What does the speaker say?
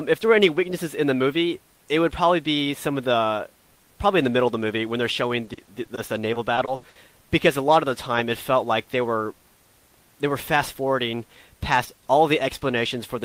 if there were any weaknesses in the movie, it would probably be some of the, probably in the middle of the movie when they're showing the, the, this uh, naval battle, because a lot of the time it felt like they were, they were fast forwarding past all the explanations for the